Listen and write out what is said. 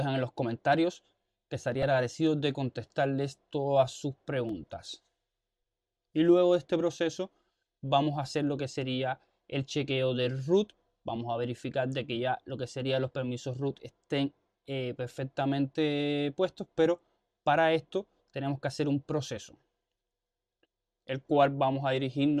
dejan en los comentarios, que estaría agradecido de contestarles todas sus preguntas. Y luego de este proceso vamos a hacer lo que sería el chequeo de root, vamos a verificar de que ya lo que sería los permisos root estén eh, perfectamente puestos, pero para esto tenemos que hacer un proceso, el cual vamos a dirigirnos